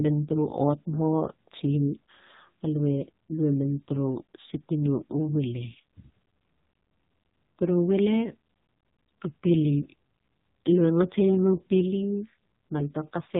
turu otoho tsi a lua luemen turu sipi. nu wila u pili. lue ngatseiemu pili balute